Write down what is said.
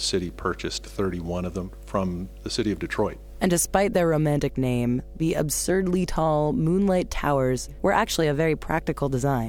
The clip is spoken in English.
city purchased 31 of them from the city of Detroit. And despite their romantic name, the absurdly tall moonlight towers were actually a very practical design.